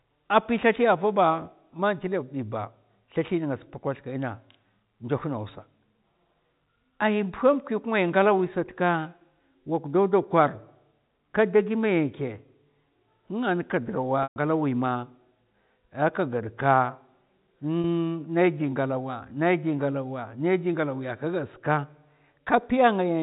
a pi slathi pa ba ma tlè vbi ɓa slathi nènga purkwath kèna ndh naw sa ai in buhèm kwik ngai ngalawi sat ka wak gau dakwar kèdè ghi maya kè? Nga na ka draw ngalawi ma a ka ghad ka nai di ngalawa nai di ngalawa nai di ngalawa, ka ghad ska ka piya ngaya